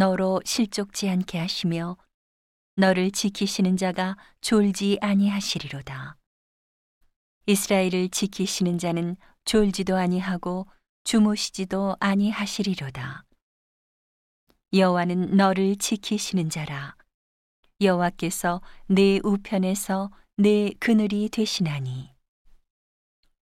너로 실족지 않게 하시며 너를 지키시는 자가 졸지 아니하시리로다. 이스라엘을 지키시는 자는 졸지도 아니하고 주무시지도 아니하시리로다. 여호와는 너를 지키시는 자라. 여호와께서 내 우편에서 내 그늘이 되시나니.